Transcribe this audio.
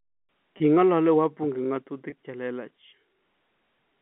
king'alale wabunge ng'otutik chelelach